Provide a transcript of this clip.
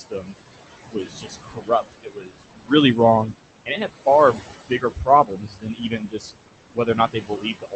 system was just corrupt. It was really wrong, and it had far bigger problems than even just whether or not they believed the Old Testament